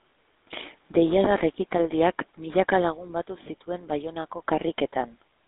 Deiadar ekitaldiak milaka lagun batu zituen Baionako karriketan.